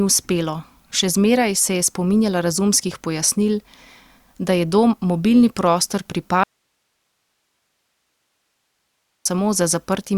uspelo, še zmeraj se je spominjala razumskih pojasnil, da je dom mobilni prostor pripadnosti, samo za zaprtimi